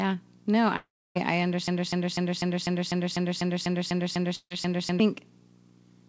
Yeah. No, I, I, I understand think